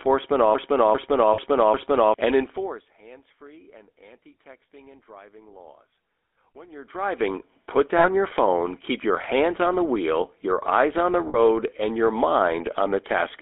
enforcement and enforce hands free and anti texting and driving laws. When you're driving, Put down your phone, keep your hands on the wheel, your eyes on the road, and your mind on the task